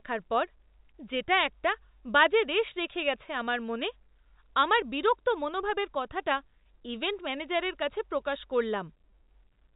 দেখার পর, যেটা একটা বাজে রেশ রেখে গেছে আমার মনে, আমার বিরক্ত মনোভাবের কথাটা ইভেন্ট ম্যানেজারের কাছে প্রকাশ করলাম!